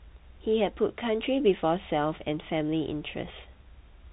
he had put country before self and family interest